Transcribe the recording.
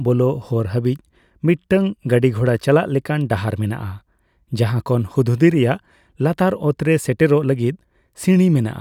ᱵᱚᱞᱚᱜ ᱦᱚᱨ ᱦᱟᱹᱵᱤᱡᱽ ᱢᱤᱫᱴᱟᱝ ᱜᱟᱹᱰᱤᱜᱷᱚᱲᱟ ᱪᱟᱞᱟᱜ ᱞᱮᱠᱟᱱ ᱰᱟᱦᱟᱨ ᱢᱮᱱᱟᱜᱼᱟ, ᱡᱟᱦᱟᱸ ᱠᱷᱚᱱ ᱦᱩᱫᱦᱩᱫᱤ ᱨᱮᱭᱟᱜ ᱞᱟᱛᱟᱨ ᱚᱛᱨᱮ ᱥᱮᱴᱮᱨᱚᱜ ᱞᱟᱹᱜᱤᱫ ᱥᱤᱬᱤ ᱢᱮᱱᱟᱜᱼᱟ